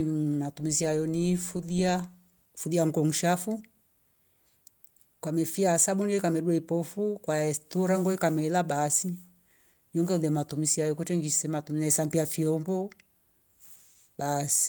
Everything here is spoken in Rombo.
mm- matumizi yayo nifulia fulia nguo nkshafu kwa mefia sabuni kamedua ipufo kwa estura nguo ikamela basi ningule matumizi ya wekwete ngisi matumia isampia fyombo basi